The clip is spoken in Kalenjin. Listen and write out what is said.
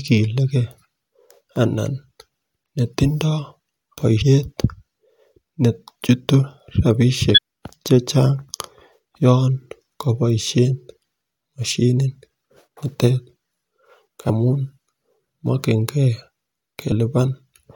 neikilegee anan nechutu rabishek chechang yon kiboishen moshinit nitet ngamun mokingee kelipan